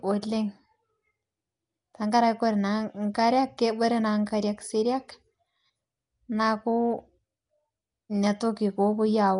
oleng' tankare kore naa nkare kobore naa nkariak seriak naaku inia toki poopoi